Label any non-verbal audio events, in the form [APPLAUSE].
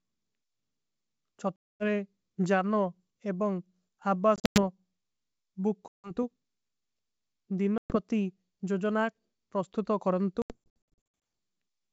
[HESITATION] ଚତୁର୍ଥରେ ଜାନୋଂ ଏବଂଗ। ଆପବାସଣୋଂ ବୁକ କରନ୍ତୁ ଦିନ୍ନୋଂ ପତି ଜଜଣାକ ପ୍ରସ୍ଥୁତ। କରନ୍ତୁ